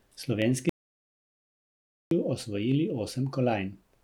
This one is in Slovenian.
Slovenski osvojili osem kolajn.